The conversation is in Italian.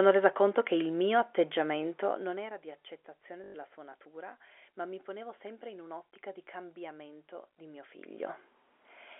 resa conto che il mio atteggiamento non era di accettazione della sua natura, ma mi ponevo sempre in un'ottica di cambiamento di mio figlio.